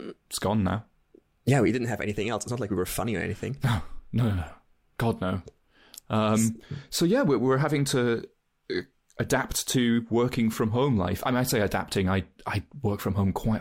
it's gone now. Yeah, we didn't have anything else. It's not like we were funny or anything. No, no, no, God no. Um, so yeah, we're, having to uh, adapt to working from home life. I mean, I say adapting. I I work from home quite